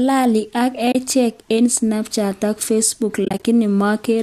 Angalali ak echeek eng snapchat ak facebook lakini mageere